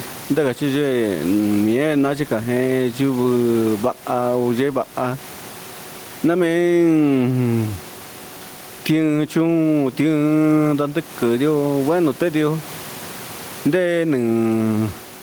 nde chi ndee yee ñe nia cachi je ñivɨ vaha yɨɨ vaha namee tien chu tine ndandiqui bueno te ndioo ndee ni